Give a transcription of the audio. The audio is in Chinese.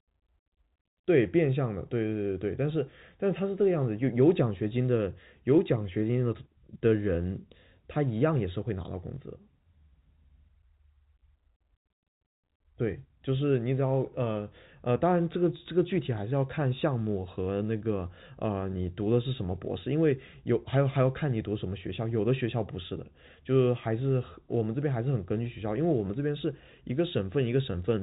对，变相的，对对对对，但是但是他是这个样子，有有奖学金的，有奖学金的的人，他一样也是会拿到工资的对，就是你只要呃呃，当然这个这个具体还是要看项目和那个呃你读的是什么博士，因为有还有还要看你读什么学校，有的学校不是的，就是还是很我们这边还是很根据学校，因为我们这边是一个省份一个省份，